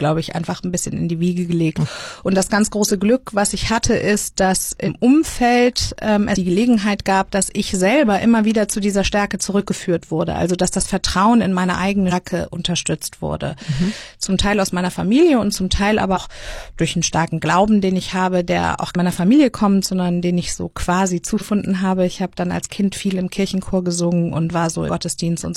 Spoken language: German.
glaube ich, einfach ein bisschen in die Wiege gelegt Und das ganz große Glück, was ich hatte, ist, dass in Umfeld ähm, es die Gelegenheit gab, dass ich selber immer wieder zu dieser Stärke zurückgeführt wurde. Also, dass das Vertrauen in meine eigene Stärke unterstützt wurde. Mhm. Zum Teil aus meiner Familie und zum Teil aber auch durch einen starken Glauben, den ich habe, der auch meiner Familie kommt, sondern den ich so quasi gefunden habe. Ich habe dann als Kind viel im Kirchenchor gesungen und war so Kindergottesdienst und